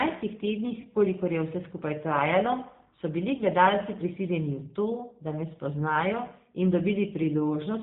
dvanajstih tednih, kolikor je vse skupaj trajalo, so bili gledalci prisiljeni v to, da me spoznajo, in dobili priložnost,